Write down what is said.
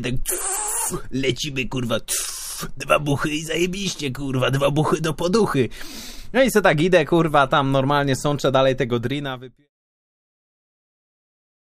tak tf, lecimy, kurwa, tf, dwa buchy i zajebiście, kurwa, dwa buchy do poduchy. No i co tak idę, kurwa, tam normalnie sączę dalej tego drina, wypiłem jego połowę i nagle tak siadam.